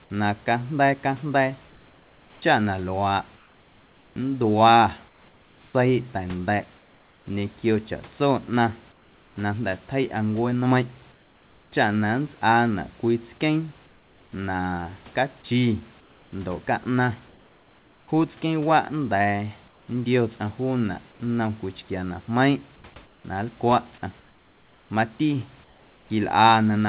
na cajnda̱a̱ cajnda̱a̱ chaꞌ na luaaꞌ nndua seiiꞌ ta̱nda̱ꞌ ñequio chaꞌtso ꞌnaⁿ na jnda̱ tjeiꞌa ncuee nmeiⁿꞌ chaꞌ na nntsꞌaanaꞌ cwii tsqueeⁿ na cachi ndoꞌ caꞌnaⁿ juu tsqueeⁿwaꞌ nnda̱a̱ nntio tsꞌaⁿ juunaꞌ nnom cwii chquiaa na jmeiⁿꞌ na nlcwaꞌ tsꞌaⁿ, mati quilꞌana na